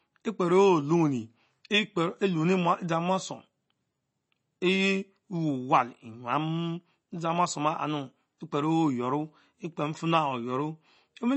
Ekpereh eh Ohumni, edzang muasom eewuwal enyom, edza muasom alia munu Experen ayudhrra, ekpeher mfelmu aha oyushiro, emile